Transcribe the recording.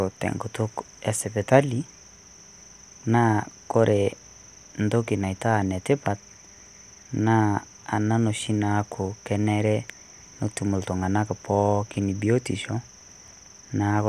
tenkutuk esipitali naa kore entoki naitaa enetipat naa enare oshi naa keeta iltung'anak pookin ebiotisho neaku